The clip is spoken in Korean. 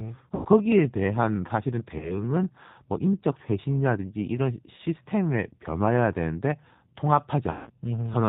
그럼 거기에 대한 사실은 대응은 뭐 인적 쇄신이라든지 이런 시스템의 변화여야 되는데 통합하자 음흠.